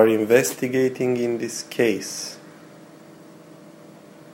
investigating in this case.